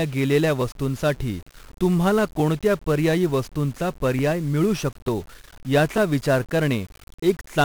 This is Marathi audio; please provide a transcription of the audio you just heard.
गेलेल्या वस्तूंसाठी तुम्हाला कोणत्या पर्यायी वस्तूंचा पर्याय मिळू शकतो, याचा विचार करणे एक